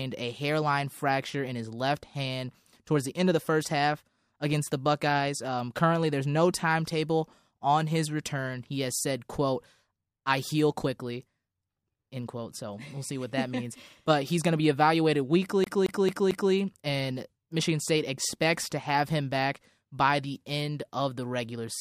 a hairline fracture in his left hand towards the end of the first half against the Buckeyes. Um, currently, there's no timetable on his return. He has said, "quote I heal quickly." End quote. So we'll see what that means. But he's going to be evaluated weekly, and Michigan State expects to have him back by the end of the regular